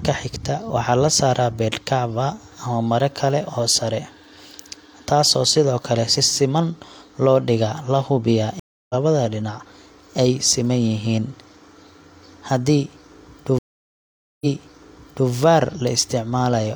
xigta, waxaa la saaraa bed cover ama maro kale oo sare ah, taasoo sidoo kale si siman loo dhigaa, la hubiyaa labada dhinac ay siman yihiin. Haddii duvaar la isticmaalayo,